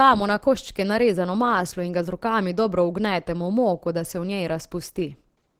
Dodamo na koščke narezano maslo in ga z rokami dobro vgnetemo v moko, da se v njej razpusti.